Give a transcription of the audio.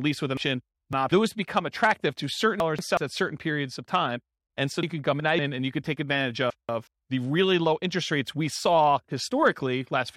lease with an option, those become attractive to certain sellers at certain periods of time. And so now you can come in and you can take advantage of the really low interest rates we saw historically last few